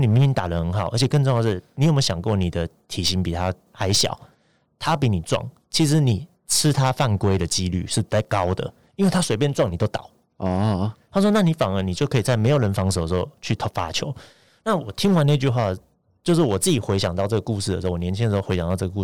你明明打的很好，而且更重要的是，你有没有想过你的体型比他还小，他比你壮，其实你吃他犯规的几率是在高的，因为他随便撞你都倒。”哦。他说：“那你反而你就可以在没有人防守的时候去投发球。”那我听完那句话，就是我自己回想到这个故事的时候，我年轻的时候回想到这个故